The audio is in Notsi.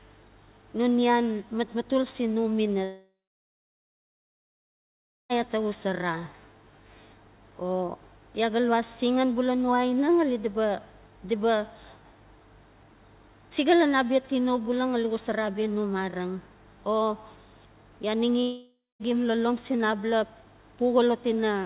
No nian matmatul sin no ninat ya to xosora o ya ga lo asinxan bula no aina ngali di ba, di ba chiga ian abia tino bula ngali xosora abia lolong sin abala pu xolot ina,